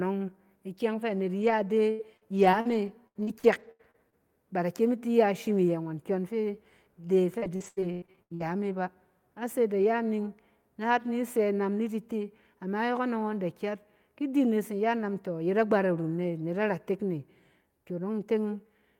anɔng. ikyɛng fɛ anet ya ide yame ni kyɛk, ba da kyem i ti ya ishim iyɛ ngɔn kƴɔn tɛ fɛ a di se yame bá. A se i da ya ning, har ni sɛ inam ni di te, ama yɔkɔnɔng ɔng da ker, ki i di anet tsin ya inam yɔkɔnɔng ɔng tɔ a yet arum ne, anet aratek ne. Kyɔrɔng in teng,